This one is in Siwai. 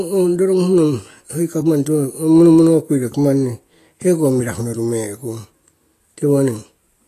ong rironguh nong ho gapmani monomono kuii roki mani heko mirahuno ruume' kung tiwoning.